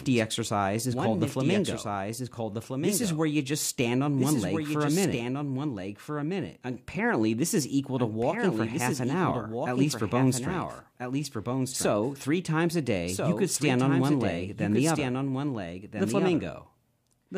One nifty exercise is called the flamingo. This is where you just stand on one leg for a minute. Apparently, this is equal to walking for half an hour, at least for bone strength. So, three times a day, you could stand on one leg, then the other. The